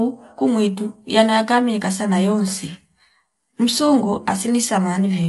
kumwitu yanoyaka minikasa nayonsi msungu asinisa mani